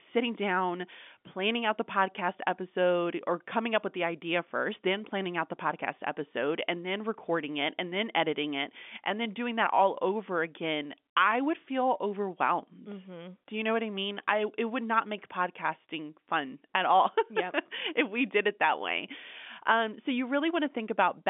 sitting down, planning out the podcast episode or coming up with the idea first, then planning out the podcast episode and then recording it and then editing it and then doing that all over again I would feel overwhelmed. Mm-hmm. Do you know what I mean? I it would not make podcasting fun at all. Yep. if we did it that way. Um, so you really want to think about